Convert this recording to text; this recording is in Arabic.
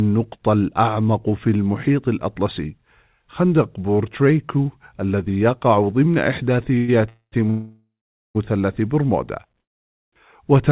النقطة الأعمق في المحيط الأطلسي خندق بورتريكو الذي يقع ضمن إحداثيات مثلث برمودا